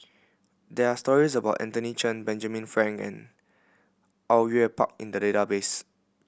there are stories about Anthony Chen Benjamin Frank and Au Yue Pak in the database